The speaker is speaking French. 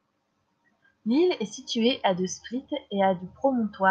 L'ile est située à de Split et à du promontoire